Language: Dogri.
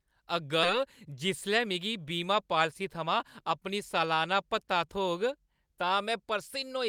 अगस्त च जिसलै मिगी बीमा पालसी थमां अपनी सलाना भत्ता थ्होग, तां में परसिन्न